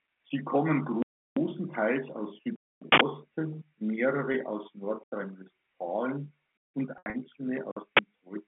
Sie kommen großenteils aus Südosten, mehrere aus Nordrhein-Westfalen und einzelne aus dem